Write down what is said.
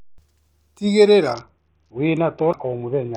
Tigĩrĩra winatora o mũthenya.